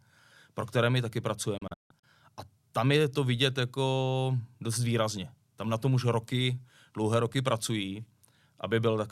pro které my taky pracujeme. A tam je to vidět jako dost výrazně. Tam na tom už roky, dlouhé roky pracují, aby byl takový